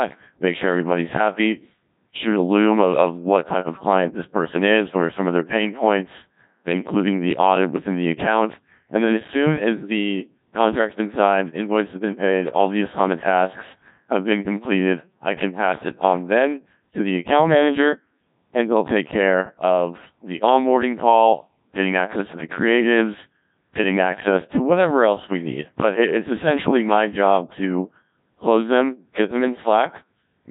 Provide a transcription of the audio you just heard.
make sure everybody's happy, shoot a loom of, of what type of client this person is, what are some of their pain points, including the audit within the account, and then as soon as the contract's been signed, invoice has been paid, all the Asana tasks have been completed, I can pass it on then to the account manager and they'll take care of the onboarding call, getting access to the creatives, getting access to whatever else we need. But it's essentially my job to close them, get them in Slack,